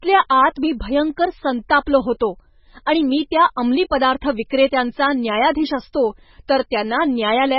आतल्या आत मी भयंकर संतापलो होतो आणि मी त्या अमली पदार्थ विक्रेत्यांचा न्यायाधीश असतो तर त्यांना न्यायालयात